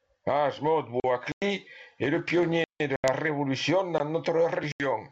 Haj Mohdh Bouakli, est le pionnier de révolution dans notre région.